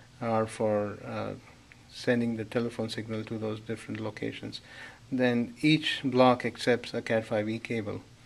are for uh, sending the telephone signal to those different locations. Then each block accepts a Cat5e cable,